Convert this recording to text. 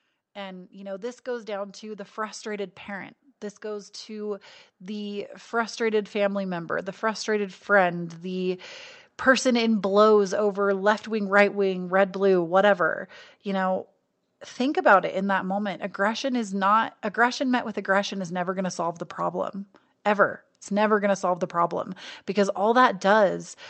And, you know, this goes down to the frustrated parent. This goes to the frustrated family member, the frustrated friend, the person in blows over left wing, right wing, red, blue, whatever. You know, think about it in that moment. Aggression is not, aggression met with aggression is never going to solve the problem, ever. It's never going to solve the problem because all that does,